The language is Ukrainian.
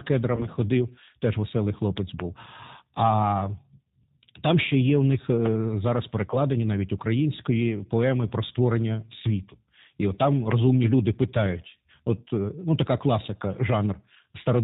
кедрами ходив, теж веселий хлопець був. А там ще є у них е, зараз перекладені навіть української поеми про створення світу. І от там розумні люди питають. От е, ну така класика, жанр